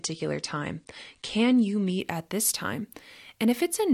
particular time. Can you meet at this time? And if it's a